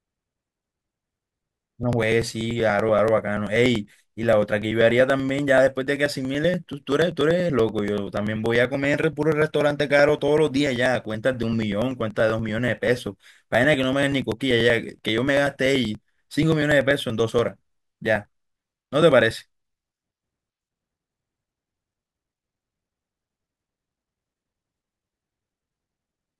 No juegues, sí, claro, claro, bacano. Ey, y la otra que yo haría también, ya después de que asimiles, tú, tú eres, tú eres loco. Yo también voy a comer re- puro restaurante caro todos los días ya. Cuentas de un millón, cuentas de dos millones de pesos. Vaina que no me den ni cosquillas ya. Que que yo me gasté ahí cinco millones de pesos en dos horas. Ya, ¿no te parece?